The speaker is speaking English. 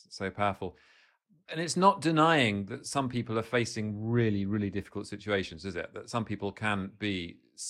so powerful. And it's not denying that some people are facing really, really difficult situations, is it? That some people can be